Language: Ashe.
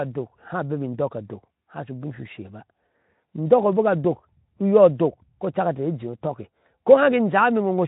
adokhaa abeme indokke adok haa shu ubin shu sheeba indɔkko bak adoka uyɔɔ adok kocak inte she jes utɔk ko haa ki ijamiŋo iŋo